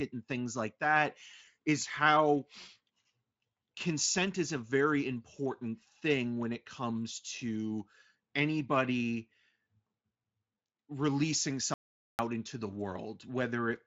and things like that is how consent is a very important thing when it comes to anybody releasing something out into the world whether it